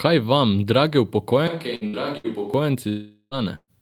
Kaj vam, drage upokojenke in dragi upokojenci, ostane?